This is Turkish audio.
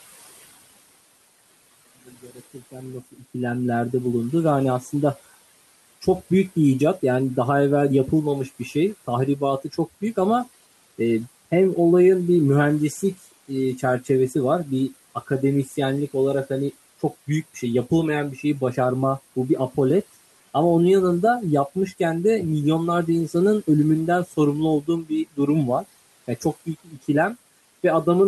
geçtiğini atom bombasını aslında yaratırken nasıl ikilemlerde bulundu ve hani aslında çok büyük bir icat. Yani daha evvel yapılmamış bir şey. Tahribatı çok büyük ama e, hem olayın bir mühendislik e, çerçevesi var. Bir akademisyenlik olarak hani çok büyük bir şey, yapılmayan bir şeyi başarma. Bu bir apolet. Ama onun yanında yapmışken de milyonlarca insanın ölümünden sorumlu olduğum bir durum var. Yani çok büyük bir ikilem ve adamın